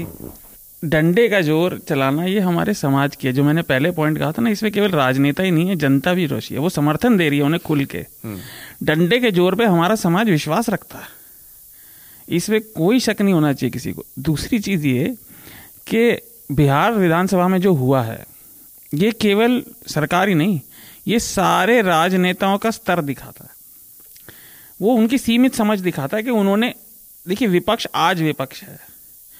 डंडे का जोर चलाना ये हमारे समाज की है जो मैंने पहले पॉइंट कहा था ना इसमें केवल राजनेता ही नहीं है जनता भी रोशी है वो समर्थन दे रही है उन्हें खुल के हम्म। डंडे के जोर पे हमारा समाज विश्वास रखता है इसमें कोई शक नहीं होना चाहिए किसी को दूसरी चीज़ ये कि बिहार विधानसभा में जो हुआ है ये केवल सरकार ही नहीं ये सारे राजनेताओं का स्तर दिखाता है वो उनकी सीमित समझ दिखाता है कि उन्होंने देखिए विपक्ष आज विपक्ष है